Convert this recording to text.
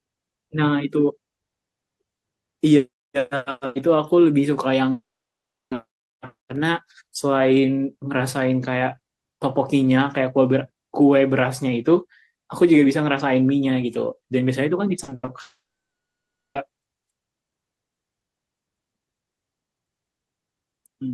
Nah, itu iya itu aku lebih suka yang karena selain ngerasain kayak topokinya kayak kue ber- kue berasnya itu aku juga bisa ngerasain mie-nya gitu dan biasanya itu kan disantap kak?